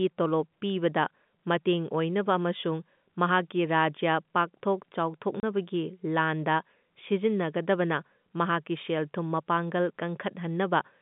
ꯇꯣꯂꯣꯞ ꯄꯤꯕꯗ ꯃꯇꯦꯡ ꯑꯣꯏꯅꯕ ꯑꯃꯁꯨꯡ ꯃꯍꯥꯛꯀꯤ ꯔꯥꯖ꯭ꯌ ꯄꯥꯛꯊꯣꯛ ꯆꯥꯎꯊꯣꯛꯅꯕꯒꯤ ꯂꯥꯟꯗ ꯁꯤꯖꯤꯟꯅꯒꯗꯕꯅ ꯃꯍꯥꯛꯀꯤ ꯁꯦꯜ ꯊꯨꯝ ꯃꯄꯥꯡꯒꯜ ꯀꯟꯈꯠꯍꯟꯅꯕ